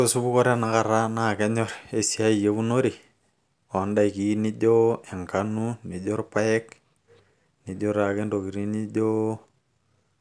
osupuko tenakata naa kenyorr esiai eunore oondaiki nijo enkano nijo irpayek nijo taake intokitin nijo